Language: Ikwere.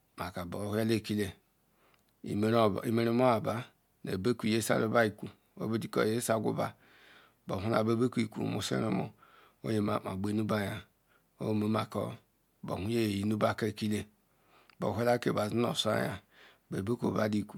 neka o dula ikile emchima apa nu ibeakwu nye saruba ikwu bohumaba babekwu ekwu omema ape berubeaya maka ekile borhuru nye yinuba aka bea bekwu dedu ekiou